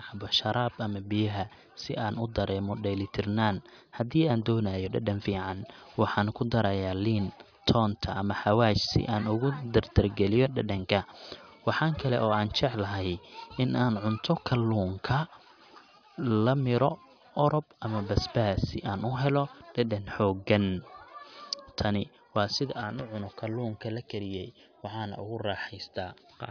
cabo sharaab ama biyaha, si aan ugu dareemo dheelitirnaan. Haddii aan doonayo dhadhan fiican, waxaan kudarayaa liin, toonta, ama xawaash si aan ugu dardargeliyo dhadhanka. Waxaa kale oo aan jecelahay in aan cunto kalluunka la midho orob ama basbaas si aan u helo dhadhan xooggan. Tani waa sida aan u cunno kalluunka la kariyey, waxaana ugu raaxaystaa